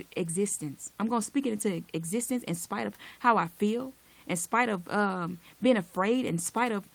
existence. I'm going to speak it into existence in spite of how I feel, in spite of um, being afraid, in spite of